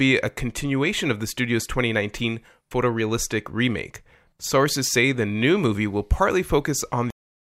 be a continuation of the studio's 2019 photorealistic remake. Sources say the new movie will partly focus on